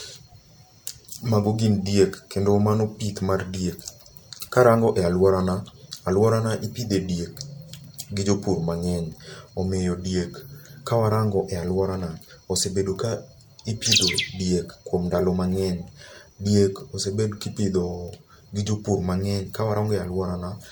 mago gin diek kendo mano pith mar diek. Karango e alworana, alworana ipidhe diek gi jopur mang'eny. Omiyo diek ka warango e alworana, osebedo ka ipidho diek e ndalo mang'eny. Diek osebed ka ipidho gi jopur mang'eny, ka warango e alworana,